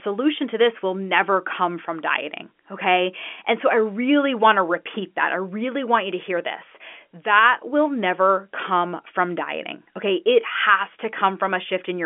solution to this will never come from dieting. Okay. And so, I really want to repeat that. I really want you to hear this. That will never come from dieting. Okay. It has to come from a shift in your